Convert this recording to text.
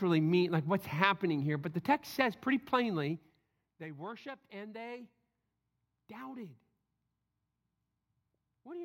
means, like what's happening here. But the text says pretty plainly they worshiped and they doubted. What do you